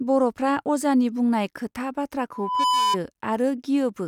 बर'फ्रा अजानि बुंनाय खोथा बाथ्राखौ फोथायो आरो गियोबो.